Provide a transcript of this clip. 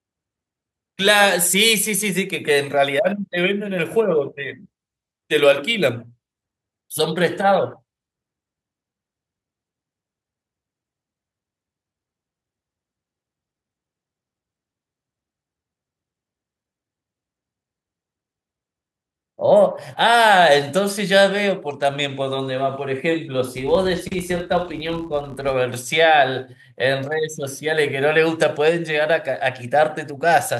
Cla- sí, sí, sí, sí, que, que en realidad no te venden el juego, te, te lo alquilan. Son prestados. Oh, ah, entonces ya veo por también por dónde va. Por ejemplo, si vos decís cierta opinión controversial en redes sociales que no le gusta, pueden llegar a, ca- a quitarte tu casa,